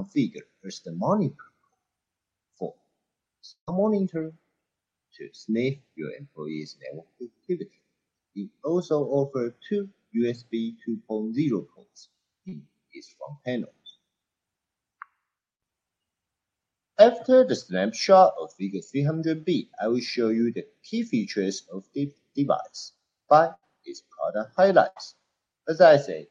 configured as the monitor for smart monitor to sniff your employees' network activity. It also offers two USB 2.0 ports in its front panels. After the snapshot of Vigor 300B, I will show you the key features of the device by its product highlights. As I said,